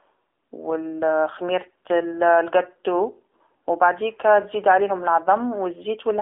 و خميرة ال- الحلويات وبعديكا تزيد عليهم العظم والزيت